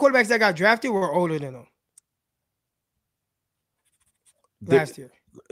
quarterbacks that got drafted were older than him last the, year.